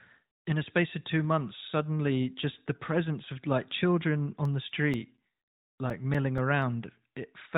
in a space of two months, suddenly just the presence of like children on the street, like milling around, it